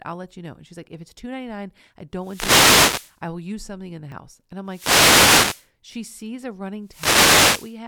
I'll let you know. And she's like, if it's $2.99, I don't want you to buy it. I will use something in the house. And I'm like, okay. She sees a running tally that we